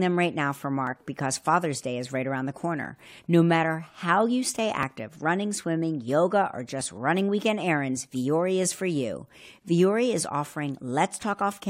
them right now for Mark because Father's Day is right around the corner. No matter how you stay active, running, swimming, yoga, or just running weekend errands, Vuori is for you. Vuori Lori is offering Let's Talk Off